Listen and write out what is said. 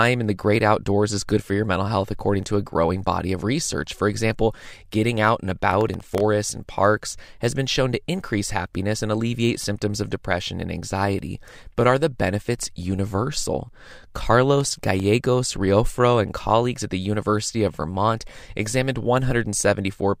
time in the great outdoors is good for your mental health, according to a growing body of research. For example, getting out and about in forests and parks has been shown to increase happiness and alleviate symptoms of depression and anxiety. But are the benefits universal? Carlos Gallegos Riofrío and colleagues at the University of Vermont examined 174